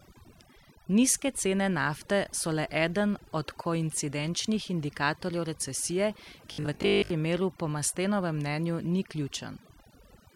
Nizke cene nafte so le eden od koincidenčnih indikatorjev recesije, ki v tem primeru po Mastenovem mnenju ni ključen.